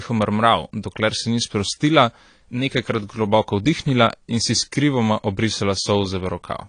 tiho mrmral, dokler se ni sprostila, nekajkrat globoko vdihnila in si skrivoma obrisala solze v rokav.